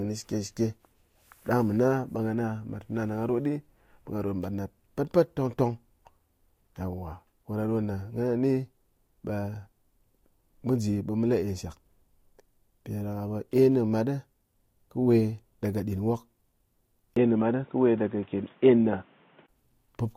nyi shɨke shɨke, ɗang mɨna ɓe ghána mát fana na ghá rotɗi gha rot mát na patpat tongtong awa, koɗa ɗo le gha ni ɓe mu ji ɓe mu la eh shak en mát kɨ we daga ndɨn wok en mát kɨ we daga ken en pup